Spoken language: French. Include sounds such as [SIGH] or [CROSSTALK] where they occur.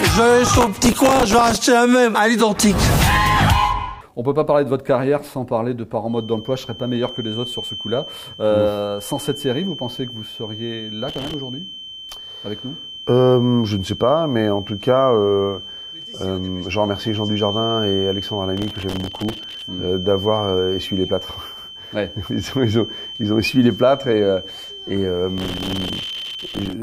Je vais aller sur le petit coin, je vais acheter un même, à l'identique. On ne peut pas parler de votre carrière sans parler de parents en mode d'emploi. Je ne serais pas meilleur que les autres sur ce coup-là. Euh, sans cette série, vous pensez que vous seriez là quand même aujourd'hui Avec nous euh, Je ne sais pas, mais en tout cas, euh, je remercie Jean Dujardin et Alexandre Alamy, que j'aime beaucoup, hmm. d'avoir essuyé les plâtres. [LAUGHS] ils, ont, essuyé les plâtres et euh,